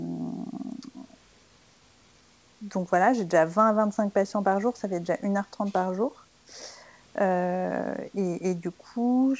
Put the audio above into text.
donc voilà, j'ai déjà 20 à 25 patients par jour, ça fait déjà 1h30 par jour. Euh, et, du coup,